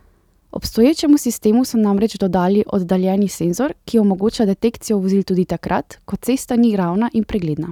Obstoječemu sistemu so namreč dodali oddaljeni senzor, ki omogoča detekcijo vozil tudi takrat, ko cesta ni ravna in pregledna.